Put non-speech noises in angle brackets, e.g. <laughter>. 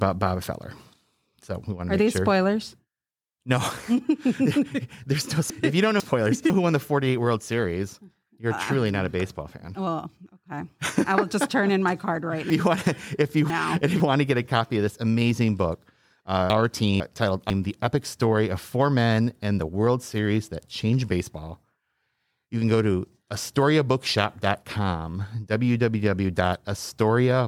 about Bob Feller. So we want to. Are these sure. spoilers? No, <laughs> there's no spoilers. <laughs> if you don't know who won the 48 World Series, you're uh, truly not a baseball fan. <laughs> Well, okay. I will just turn in my card right now. <laughs> And if you want, to, if you want to get a copy of this amazing book uh, titled "Our Team: The Epic Story of Four Men and the World Series That Changed Baseball," you can go to AstoriaBookshop.com. www.astoriabookshop.com.